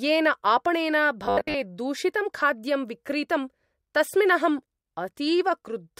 येन आपणेन भवते दूषितं खाद्यं विक्रीतं तस्मिन् अहम् अतीव क्रुद्धः